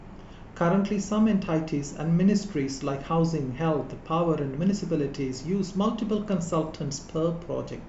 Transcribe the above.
currently some entities and ministries like housing health power and municipalities use multiple consultants per project